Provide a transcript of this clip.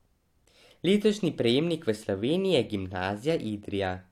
Letošnji prejemnik v Sloveniji je Gimnazija Idrija.